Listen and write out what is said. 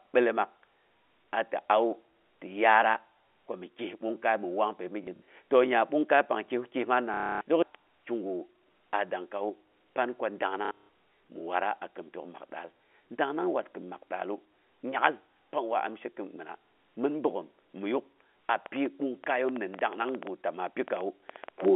billomaa. Aa ti awu, ti yaara komi kyiss ɓunkai min wankəi migain. To nya ɓungkai pang kyissa kyis manna? Zhe ko kigu a dankawu, pan ko dangnang mi wa'ana akin pyaa mak daal. Dangnang wat kin maa daallu, nyak'al panggwa am sheka, minna, min bogghon mi yuk apyi ɓungkaiyom gin dangnanggu tama pikawu, ko